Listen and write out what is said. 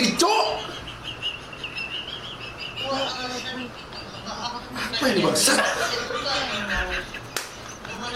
リッチョ apa ini bangsa